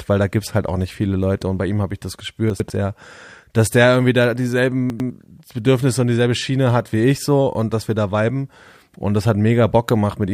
weil da gibt es halt auch nicht viele Leute und bei ihm habe ich das gespürt, dass er dass der irgendwie da dieselben Bedürfnisse und dieselbe Schiene hat wie ich so und dass wir da viben und das hat mega Bock gemacht mit